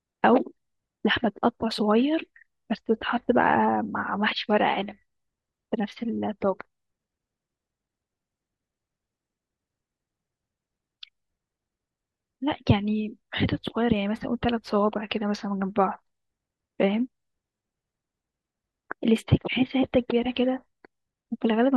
او لحمه تقطع صغير بس تتحط بقى مع محشي ورق عنب بنفس الطاجن لا يعني حتت صغيره يعني مثلا قول ثلاث صوابع كده مثلا جنب بعض فاهم الستيك بحس حته كبيره كده في الغالب